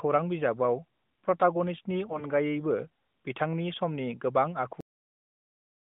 खौरां बिजाबाव प्रटागनिस्टनि अनगायैबा बिथांनि समनि गोबां आखु